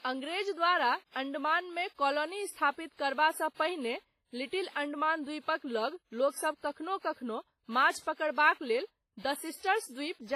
अङ्ग्रेज द्वारा अण्डमानमे कॉलोनी स्थापित करबासँ पहिने लिटिल अण्डमान द्वीपक लग लोकसब कखनो कखनो माछ पकड़बाक लेल द सिस्टर्स द्वीप